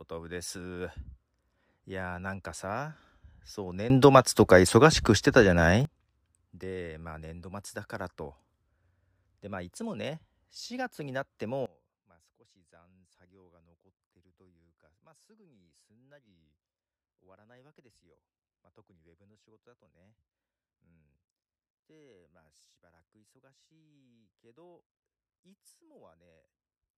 トフです。いやーなんかさ、そう、年度末とか忙しくしてたじゃないで、まあ年度末だからと。で、まあいつもね、4月になっても、まあ少し残作業が残ってるというか、まあすぐにすんなり終わらないわけですよ。まあ特にウェブの仕事だとね。うん。で、まあしばらく忙しいけど、いつもはね、